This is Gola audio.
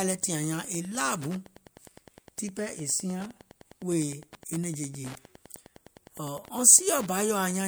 lɛ̀ tiŋ ȧŋ nyaaŋ e laa bu, tiŋ pɛɛ è siaŋ wèè e nɛ̀ŋje jèe, ɔ̀ɔ̀ wɔŋ sieɔ̀ bȧa yȧa ȧŋ